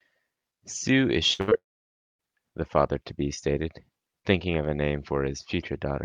"Sue is short the father-to-be stated, thinking of a name for his future daughter.